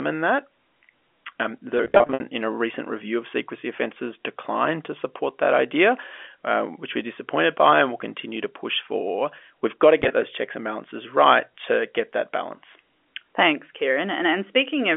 that, um, the government, in a recent review of secrecy offences, declined to support that idea, um, which we're disappointed by and will continue to push for. We've got to get those checks and balances right to get that balance. Thanks, Kieran. And, and speaking of